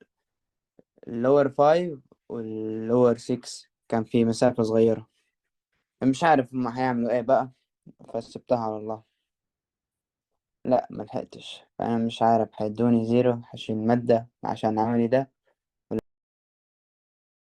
اللور فايف واللور سيكس كان في مسافة صغيرة مش عارف هما هيعملوا ايه بقى فسبتها على الله لا ملحقتش فأنا مش عارف هيدوني زيرو هشيل مادة عشان عملي ده ولا